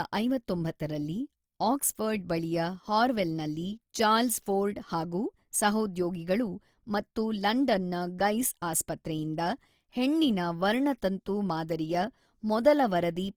೧೯೫೯ರಲ್ಲಿ Oxford ಬಳಿಯ ಹಾರ್ವೆಲ್‌ನಲ್ಲಿ Charles Ford ಹಾಗೂ ಸಹೋದ್ಯೋಗಿಗಳು ಮತ್ತು ಲಂಡನ್‌ನ ಗೈಸ್ ಆಸ್ಪತ್ರೆಯಿಂದ ಹೆಣ್ಣಿನ ವರ್ಣತಂತು ಮಾದರಿಯ ಮೊದಲ ವರದಿ